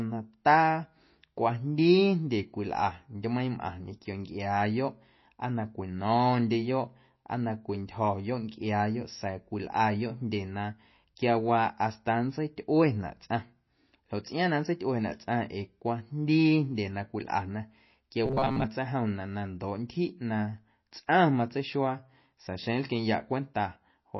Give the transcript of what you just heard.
nataa cwajndii jndye cwilꞌa ndyumeiiⁿmꞌaⁿ ñequio ncꞌiaayoꞌ aa na cwino̱ⁿndyeyoꞌ aa na cwintyjo̱yoꞌ ncꞌiaayoꞌ sa̱a̱ cwilꞌayoꞌ jndye na quiawaa hasta nntseityꞌuenaꞌ tsꞌaⁿ ljoꞌ na nntseityꞌuenaꞌ tsꞌaⁿ ee cwajndii jndye na cwilꞌana quiawaa matseijomnaꞌ na ndoꞌ ntyjiꞌ na tsꞌaⁿ matseixuaa sa̱a̱ xeⁿ nlqueⁿꞌyaꞌ cwenta joꞌ